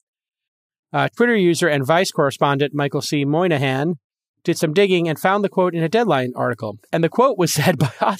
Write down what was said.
Uh, Twitter user and Vice correspondent Michael C. Moynihan did some digging and found the quote in a Deadline article. And the quote was said by OZY